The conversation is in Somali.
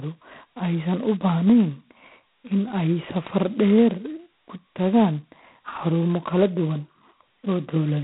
aysan u baahnayn in ay safar dheer ku tagaan xarumo kala duwan oo dawladeed,